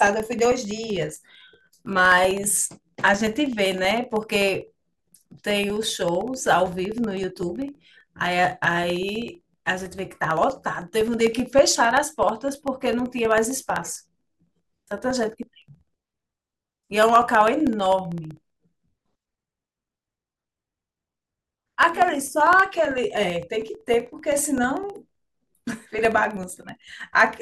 eu fui dois dias. Mas a gente vê, né? Porque tem os shows ao vivo no YouTube. Aí, aí a gente vê que tá lotado. Teve um dia que fecharam as portas porque não tinha mais espaço. Tanta gente. que- E é um local enorme. Aquele, só aquele. É, tem que ter, porque senão Vira bagunça, né? Aque-